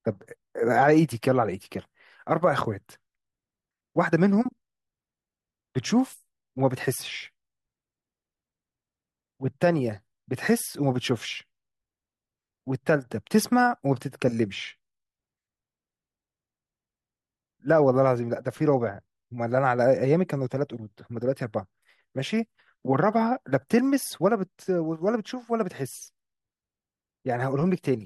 طب على ايدك يلا على ايدك يلا اربع اخوات واحده منهم بتشوف وما بتحسش والتانيه بتحس وما بتشوفش والتالته بتسمع وما بتتكلمش لا والله العظيم لا ده في رابع هما اللي انا على ايامي كانوا ثلاث قرود هما دلوقتي اربعه ماشي والرابعه لا بتلمس ولا بت ولا بتشوف ولا بتحس يعني هقولهم لك تاني